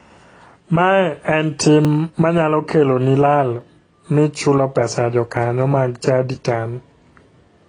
Mae en tim manyalo keloni lal mi chulo pesa jokanyo mag chadi tami.